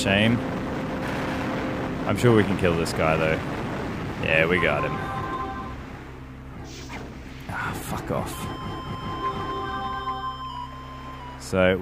shame. I'm sure we can kill this guy, though. Yeah, we got him. Ah, fuck off. So,